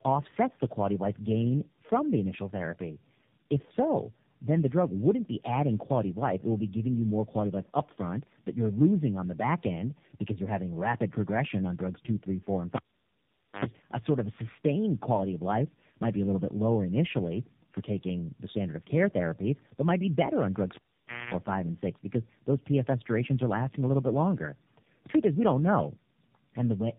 offsets the quality of life gain from the initial therapy? If so, then the drug wouldn't be adding quality of life. It will be giving you more quality of life upfront that you're losing on the back end because you're having rapid progression on drugs two, three, four, and a sort of a sustained quality of life might be a little bit lower initially for taking the standard of care therapies, but might be better on drugs five, and six because those PFS durations are lasting a little bit longer. The truth is, we don't know. And the way